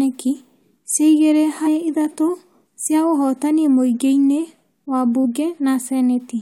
nyoneki cia igĩrĩ harĩ ithatũ cia ũhotani mũingĩ-inĩ wambunge na Seneti,